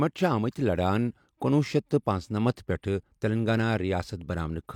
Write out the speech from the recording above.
چھِ آمٕتی لڈان کنۄہُ شیتھ تہٕ پنٔژنَمتھ پیٹھہٕ تِلَنٛگانا رِیاسَتھ بناونٕہ